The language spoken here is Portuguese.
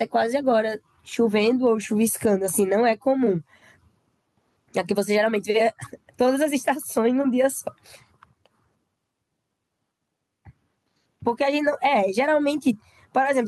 quase agora chovendo ou chuviscando, assim, não é comum. Aqui você geralmente vê todas as estações num dia só. Porque a gente não. É, geralmente, por exemplo,